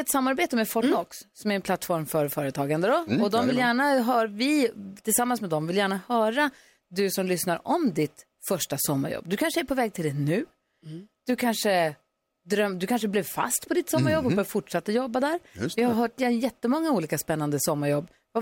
ett samarbete med Fortnox mm. som är en plattform för företagande. Då. Mm, och de vill gärna höra, vi tillsammans med dem vill gärna höra du som lyssnar om ditt första sommarjobb. Du kanske är på väg till det nu. Mm. Du, kanske dröm, du kanske blev fast på ditt sommarjobb och fortsatte jobba där. Vi har hört ja, jättemånga olika spännande sommarjobb. Vad